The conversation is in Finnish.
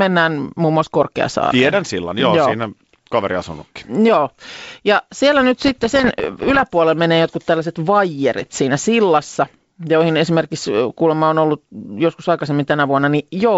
mennään muun muassa Korkeasaareen. Tiedän sillan, joo, joo. siinä kaveri asunutkin. Joo, ja siellä nyt sitten sen yläpuolelle menee jotkut tällaiset vajerit siinä sillassa, joihin esimerkiksi kuulemma on ollut joskus aikaisemmin tänä vuonna, niin